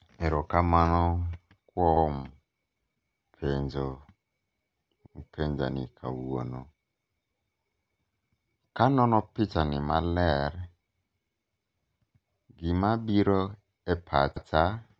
Erokamano kuom penjo mipenjani kawuono. Kanono pichani maler gimabiro e pacha